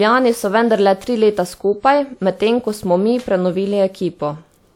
Celjani so vendarle tri leta skupaj, medtem ko smo mi prenovili ekipo.